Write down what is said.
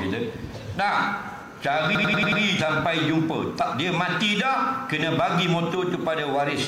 kita. Nah, cari sampai jumpa. Tak dia mati dah kena bagi motor tu pada warisnya.